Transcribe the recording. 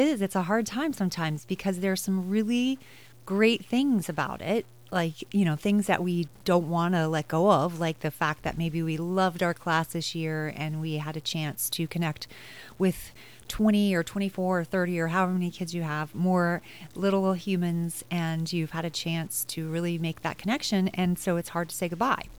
is, it's a hard time sometimes because there's some really great things about it like, you know, things that we don't want to let go of, like the fact that maybe we loved our class this year and we had a chance to connect with 20 or 24 or 30 or however many kids you have, more little humans, and you've had a chance to really make that connection. And so it's hard to say goodbye.